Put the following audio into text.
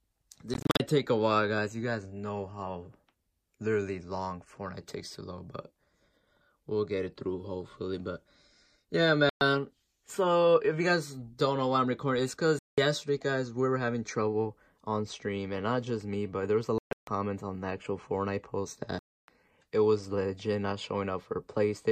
This might take a while, guys. You guys know how literally long Fortnite takes to load, but we'll get it through, hopefully. But, yeah, man. So if you guys don't know why I'm recording, it's because yesterday, guys, we were having trouble on stream, and not just me, but there was a lot of comments on the actual Fortnite post that it was legit not showing up for PlayStation.